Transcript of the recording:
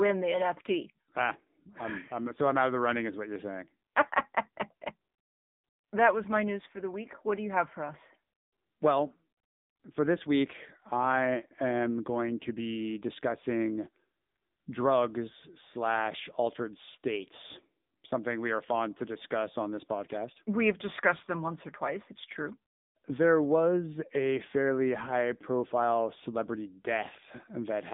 win the NFT. Ah, I'm, I'm so I'm out of the running is what you're saying. that was my news for the week. What do you have for us? Well, for this week, I am going to be discussing drugs slash altered states, something we are fond to discuss on this podcast. We've discussed them once or twice, it's true. There was a fairly high profile celebrity death that